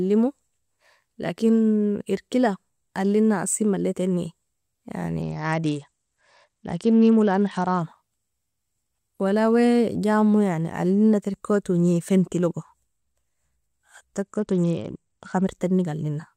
alemo, lakin irkila alina asi mailitani yani adia, lakin nemo lano harama wala wai janmo yani alina tarkotojnei fantilogo, tarkotojnei khamertani galina.